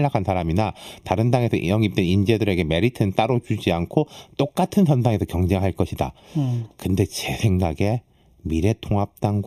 탈락한 사람이나 다른 당에서 영입된 인재들에게 메리트는 따로 주지 않고 똑같은 선당에서 경쟁할 것이다. 음. 근데 제 생각에 미래통합당과